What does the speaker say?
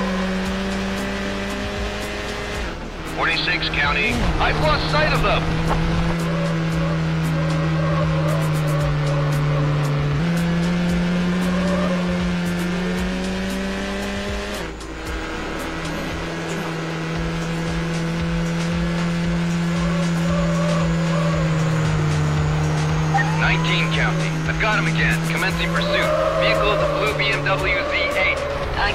46 County. I've lost sight of them. Nineteen County. I've got again. Commencing pursuit. Vehicle is a blue BMW Z8. I